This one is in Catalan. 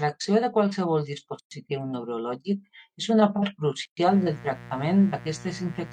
L'extracció de qualsevol dispositiu neurològic és una part crucial del tractament d'aquestes